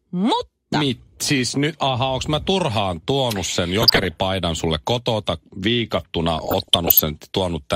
Mutta Mit, siis nyt, aha, onko mä turhaan tuonut sen jokeripaidan sulle kotota viikattuna, ottanut sen, tuonut